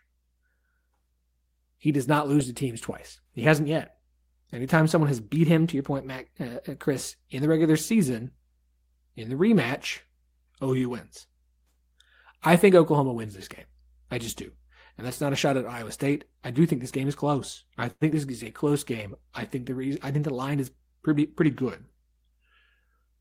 he does not lose to teams twice. He hasn't yet. Anytime someone has beat him, to your point, Mac, uh, uh Chris, in the regular season, in the rematch, OU wins. I think Oklahoma wins this game. I just do. And that's not a shot at Iowa State. I do think this game is close. I think this is a close game. I think the reason I think the line is pretty pretty good.